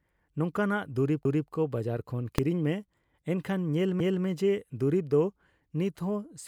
ᱱᱚᱝᱠᱟᱱᱟᱜ ᱫᱩᱨᱤᱵ ᱫᱚ ᱵᱟᱡᱟᱟᱨ ᱠᱷᱚᱱ ᱠᱤᱨᱤᱧ ᱢᱮ, ᱮᱱᱠᱷᱟᱱ ᱧᱮᱞ ᱢᱮ ᱡᱮ ᱫᱩᱨᱤᱵ ᱫᱚ ᱱᱤᱛᱦᱚᱸ